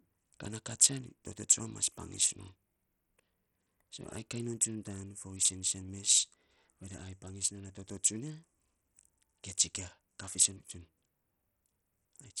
ka na katsian toto tsuma mas pangis non, so ai kain non tsun tan fo isen isen mes ai pangis non a toto tsunia kaa fiisen tsun ai